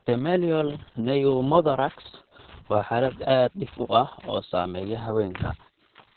Catamenial pneumothorax waa xaalad aad dhif u ah oo saameeya haweenka.